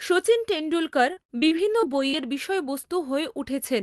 শচীন তেন্ডুলকর বিভিন্ন বইয়ের বিষয়বস্তু হয়ে উঠেছেন।